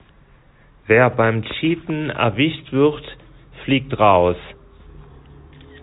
Wer beim Cheaten erwischt wird, fliegt raus.